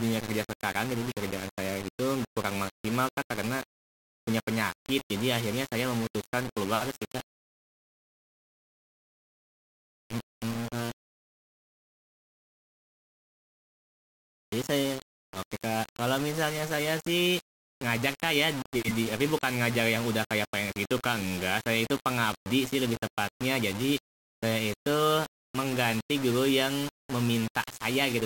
dunia kerja sekarang itu di kerjaan saya itu kurang maksimal kak karena punya penyakit. Jadi akhirnya saya memutuskan keluar sih kak. Mm-mm, kak. Jadi saya, oke Kak, kalau misalnya saya sih ngajak Kak ya, jadi, tapi bukan ngajar yang udah kayak PNS gitu Kak, enggak. Saya itu pengabdi sih lebih tepatnya, jadi saya itu mengganti guru yang meminta saya gitu,